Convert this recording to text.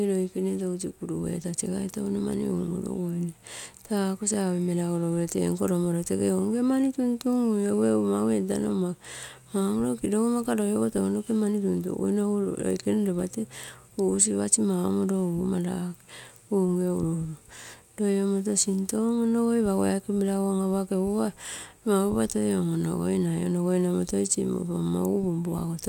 loikene tou sikuru etasigai touno mani un-uruguine taa save meragu logiro tee nko lomoro tege unge mani tuntungui egu ee mau entano ama kimoriro kirogomuka loiogo tounoke mani tuntngu nogu, loikene lopate usipasi mamoriro umarake, un ee ung uru loi omoto sinto on onogoipagui aike meragu an apakeguogo mau lopa toi on-oonogoinai onogoina mo toi sin-opommo egu punpuagotorai